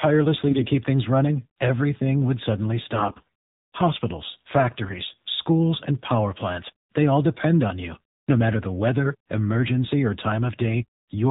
tirelessly to keep things running, everything would suddenly stop. Hospitals, factories, schools, and power plants, they all depend on you. No matter the weather, emergency, or time of day, you're